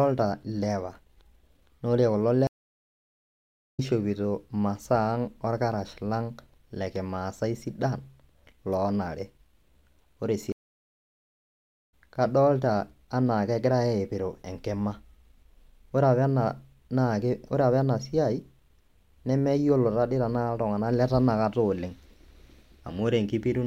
ilewa naa ore kulo nishopito imasaa aang' orkarash lang' le kimaasai sidan loonare. Ore sii kadolta enake egirai aipiru enkima, ore apa ena naake ore apa ena siai nemeyiolo taadii tenakta iltung'anak le tenakata oleng' amu ore enkipirunoto